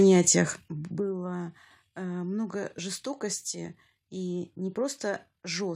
понятиях было э, много жестокости и не просто